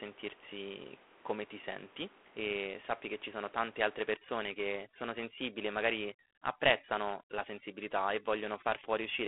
sentirsi come ti senti e sappi che ci sono tante altre persone che sono sensibili e magari apprezzano la sensibilità e vogliono far fuoriuscire